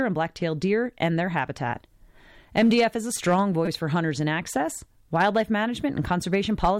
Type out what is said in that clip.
and black-tailed deer and their habitat. MDF is a strong voice for hunters in access, wildlife management, and conservation policy